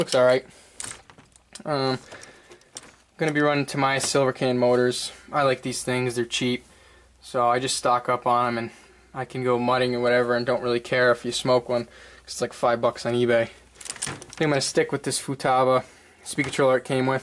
looks all right. Um, I'm gonna be running to my Silvercan motors. I like these things; they're cheap, so I just stock up on them and I can go mudding or whatever and don't really care if you smoke one. It's like five bucks on eBay. I think I'm going to stick with this Futaba speed controller it came with.